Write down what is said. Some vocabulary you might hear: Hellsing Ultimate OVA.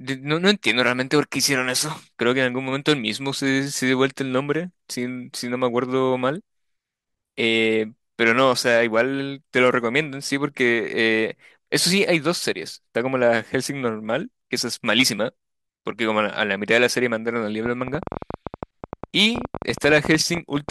de- no, no entiendo realmente por qué hicieron eso. Creo que en algún momento él mismo se, se dio vuelta el nombre, si, si no me acuerdo mal. eh, pero no, o sea, igual te lo recomiendo, en sí, porque eh, eso sí, hay dos series. Está como la Hellsing normal, que esa es malísima, porque como a la a la mitad de la serie mandaron al libro del manga. Y está la Hellsing